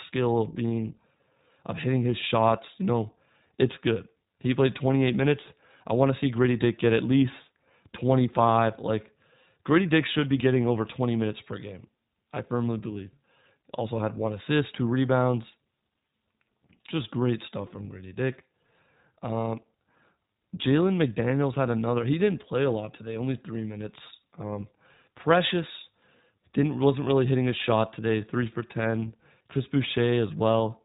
skill of being of hitting his shots, you know, it's good. He played 28 minutes. I want to see Grady Dick get at least 25. Like, Grady Dick should be getting over 20 minutes per game. I firmly believe. Also had one assist, two rebounds. Just great stuff from Grady Dick. Um, Jalen McDaniels had another. He didn't play a lot today, only three minutes. Um, Precious didn't wasn't really hitting a shot today. Three for ten. Chris Boucher as well.